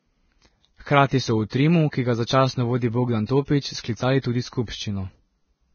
Hkrati so v Trimu, ki ga začasno vodi Bogdan Topič, sklicali tudi skupščino.